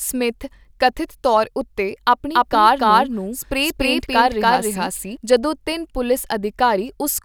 Smith ਕਥਿਤ ਤੌਰ ਉੱਤੇ ਆਪਣੀ ਕਾਰ ਨੂੰ ਸਪਰੇਅ ਪੇਂਟ ਕਰ ਰਿਹਾ ਸੀ ਜਦੋਂ ਤਿੰਨ ਪੁਲਿਸ ਅਧਿਕਾਰੀ ਉਸ